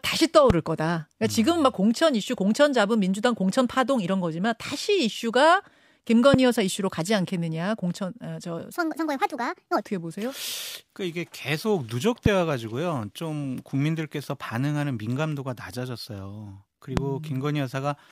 다시 떠오를 거다. 그러니까 음. 지금 막 공천 이슈, 공천 잡은 민주당 공천 파동 이런 거지만 다시 이슈가 김건희 여사 이슈로 가지 않겠느냐 공천 어, 저 선, 선거의 화두가 어떻게 보세요? 그 이게 계속 누적되어 가지고요. 좀 국민들께서 반응하는 민감도가 낮아졌어요. 그리고 음. 김건희 여사가